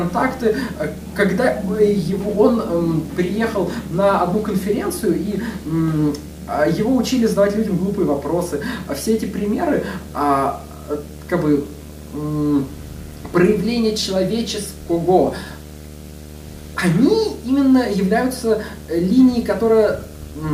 контакты, э, когда э, его, он эм, приехал на одну конференцию и а, его учили задавать людям глупые вопросы. А все эти примеры, а, как бы проявление человеческого они именно являются э, линией, которая